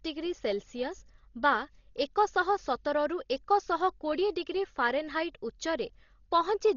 degree Celsius (ଏକ ଶହ ସତର -ଏକ ଶହ କୋଡ଼ିଏ ଡିଗ୍ରୀ ଫାରେନହାଇଟ୍‌) ଉଚ୍ଚରେ